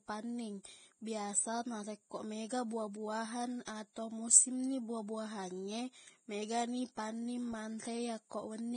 panning biasa narekko maega bua-buahan atau musimni bua-buahangnge megani panning manre yako wenniwi